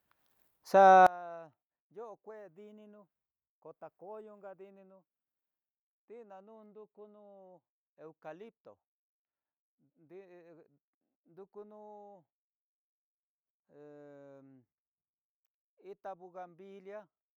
xa'á yo kue dininó kotakoyo tadininó, dindanu dukuno eucalito dukunó he itá buganbilia